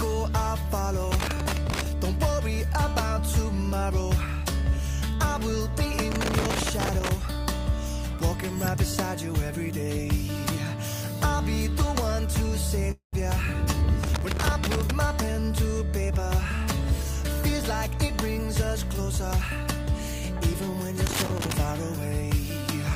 go, I follow Don't worry about tomorrow I will be in your shadow Walking right beside you every day behavior When I put my pen to paper Feels like it brings us closer Even when you're so far away